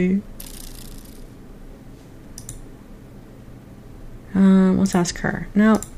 Um, let's ask her. No.